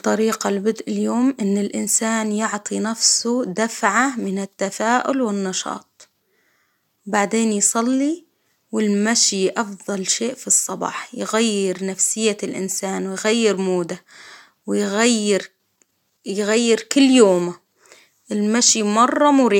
طريقة لبدء اليوم إن الإنسان يعطي نفسه دفعة من التفاؤل والنشاط، بعدين يصلي، والمشي أفضل شيء في الصباح، يغير نفسية الإنسان ويغير موده، ويغير يغير كل يومه، المشي مرة مريح